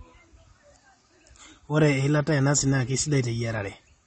ore eilata enazi naa keisidai teyiarare